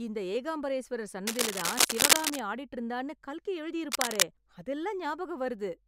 இந்த ஏகாம்பரேஸ்வரர் சன்னதிலதான் சிவகாமி ஆடிட்டு இருந்தான்னு கல்கி எழுதிருப்பாரே, அதெல்லாம் ஞாபகம் வருது!